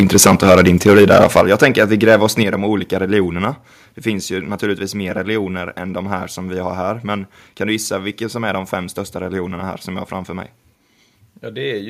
intressant att höra din teori där i alla fall. Jag tänker att vi gräver oss ner i de olika religionerna. Det finns ju naturligtvis mer religioner än de här som vi har här, men kan du gissa vilka som är de fem största religionerna här som jag har framför mig? Ja, det är